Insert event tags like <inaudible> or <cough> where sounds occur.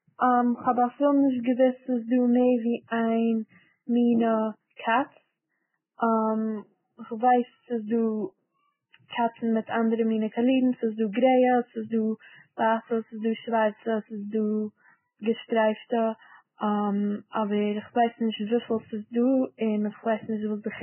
כ'האב אפילו נישט געוואוסט ס'איז דא מער ווי איין מינע קאץ, <hesitation> כ'ווייס ס'איז דא קאצן מיט אנדערע מינע קאלירן ס'איז דא גרעיע ס'איז דא ווייסע, ס'איז דא שווארצע, ס'איז דא געשטרייפטע, אבער איך ווייס נישט וויפיל ס'איז דא און איך ווייס נישט וואס דער